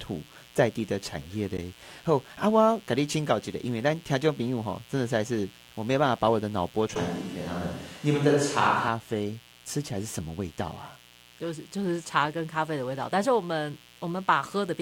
土在地的产业呢？哦，阿哇，咖哩青搞起的，因为咱听讲闽用。哈，真的才是我没有办法把我的脑波传递给他们。你们的茶、咖啡吃起来是什么味道啊？就是就是茶跟咖啡的味道，但是我们我们把喝的变